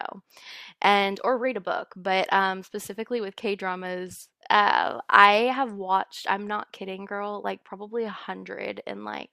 and or read a book. But um, specifically with K-dramas, uh, I have watched, I'm not kidding, girl, like probably a hundred in like